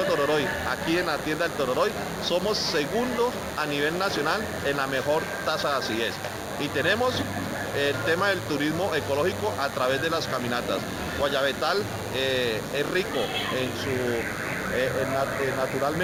tororoy aquí en la tienda del tororoy, somos segundo a nivel nacional en la mejor tasa de acidez. Y tenemos el tema del turismo ecológico a través de las caminatas. Guayabetal eh, es rico en su eh, naturalmente